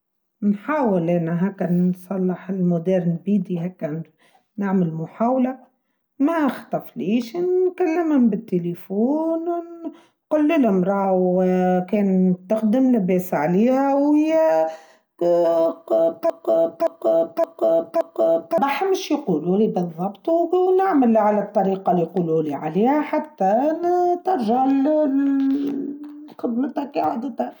نحاول أنا هكا نصلح الموديرن بيدي هكا نعمل محاولة ما أخطف ليش نكلمهم بالتليفون نقول للمرأة وكانت تخدم لباس عليها ويبتس ما حمش يقولولي بالضبط ونعمل على الطريقة اللي يقولولي عليها حتى ترجل لللللل لخدمتك لعادتها.